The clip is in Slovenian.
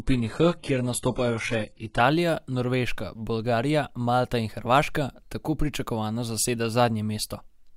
skupini H, kjer nastopajo še Italija, Norveška, Bolgarija, Malta in Hrvaška, tako pričakovano zaseda zadnje mesto.